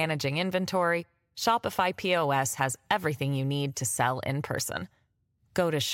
managing inventory, Shopify POS has everything you need to sell in person. Go to